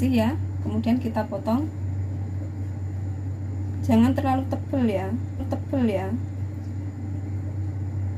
ya kemudian kita potong jangan terlalu tebal ya